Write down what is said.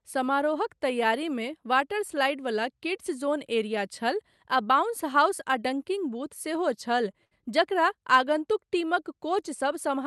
समारोहक तैयारीमे water slide वला किड्स जोन एरिया छल, आ बाउंस हाउस आ डंकिंग बूथ सेहो छल जकरा आगन्तुक टीमक कोचसब